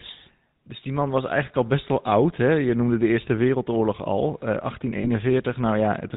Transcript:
Yes. Dus die man was eigenlijk al best wel oud. Hè? Je noemde de Eerste Wereldoorlog al. 1841, eh, nou ja, het